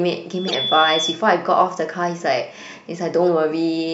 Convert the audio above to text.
me give me advice before I got off the car is like is like don't worry